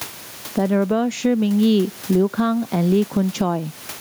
Venerable Shi Ming Yi Liu Kang and Lee Khoon Choy